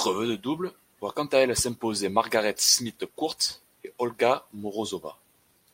L'épreuve de double voit quant à elle s'imposer Margaret Smith Court et Olga Morozova.